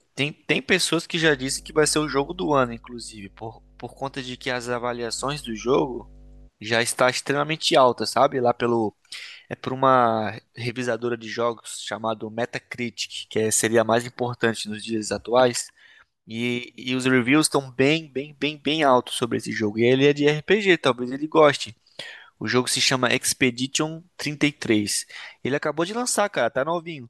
tem, tem pessoas que já dizem que vai ser o jogo do ano, inclusive, por, por conta de que as avaliações do jogo já está extremamente alta, sabe? Lá pelo É por uma revisadora de jogos chamado Metacritic, que é- seria a mais importante nos dias atuais. E, e os reviews estão bem, bem, bem, bem altos sobre esse jogo. E ele é de RPG, talvez ele goste. O jogo se chama Expedition 33. Ele acabou de lançar, cara, tá novinho.